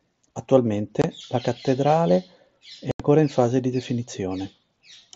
Attualmente la cattedrale è ancora in fase di definizione.